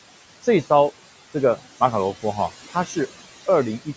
这一艘这个马卡罗夫哈，它是二零一